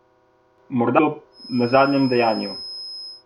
Morda zgodilo na zadnjem dejanju.